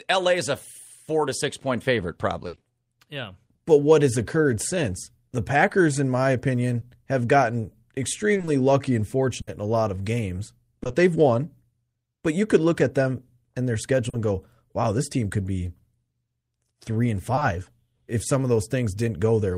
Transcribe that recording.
L.A. is a four to six point favorite probably. Yeah. But what has occurred since the Packers, in my opinion, have gotten extremely lucky and fortunate in a lot of games, but they've won. But you could look at them and their schedule and go, "Wow, this team could be three and five if some of those things didn't go their